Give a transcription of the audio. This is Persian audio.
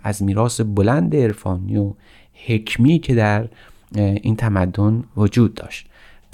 از میراث بلند عرفانی و حکمی که در این تمدن وجود داشت